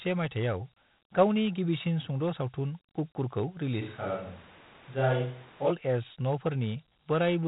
माइथायाव गावनि गिबिसिन सुंद' सावथुन कुक्कुरखौ रिलीज खालामो, जाय अल्ड-एज न'फोरनि बोराय-बुरिनि